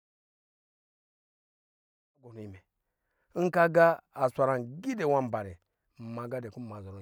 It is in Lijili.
kɔ adɔ nimɛ nɛ, mba agɔnɔ imɛ nkɔ aga aswaran gii dɛ nwan mba dɛ mma aga dɛ kɔ nma zɔrɔ